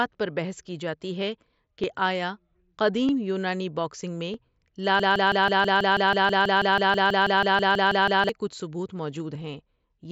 بات پر بحث کی جاتی ہے کہ آیا قدیم یونانی باکسنگ میں لات کچھ ثبوت موجود ہیں،